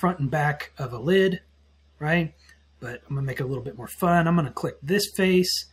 front and back of a lid, right? But I'm gonna make it a little bit more fun. I'm gonna click this face